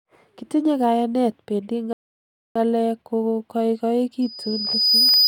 Kitinye kayanet , bendi ngalek kogoikoekitun kosir.